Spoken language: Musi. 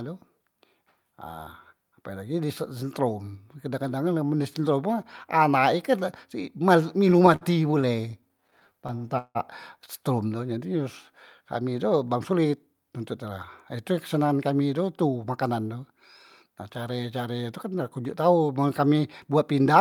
tu ha, apelagi di se- sentrom kadang- kedang i men di sentrom na anak ikan milu mati pule pantak sentrom tu, jadi kami tu bang sulit nuntut e, ha itu kesenengan kami tu tu makanan tu ha care care e tu kan ku njok tau men kami buat pindang,